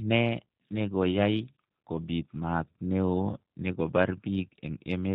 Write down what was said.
nee negoyaai kobit maat neeo neko bar piik en emet